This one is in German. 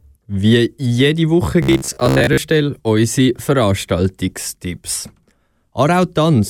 Wie jede Woche gibt es an dieser Stelle unsere Veranstaltungstipps. Aarau tanzt,